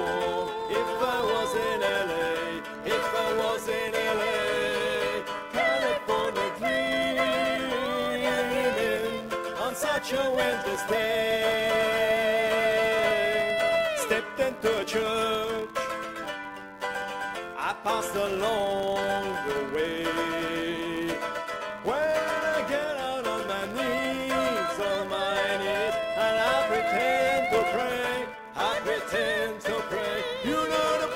warm, if I was in LA, if I was in LA. such a wondrous day. Stepped into a church, I passed along the way. When I get out on my knees, on my knees, and I pretend to pray, I pretend to pray. You know the